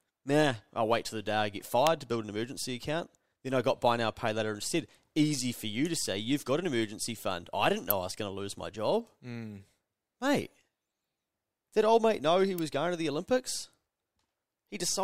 nah, I'll wait till the day I get fired to build an emergency account. Then I got buy now, pay later instead. Easy for you to say you've got an emergency fund. I didn't know I was going to lose my job. Mm. Mate, did old mate know he was going to the Olympics? He decided